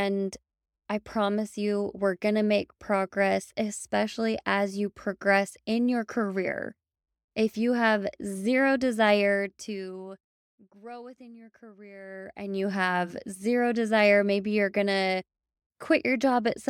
and I promise you, we're going to make progress, especially as you progress in your career. If you have zero desire to grow within your career and you have zero desire, maybe you're going to quit your job at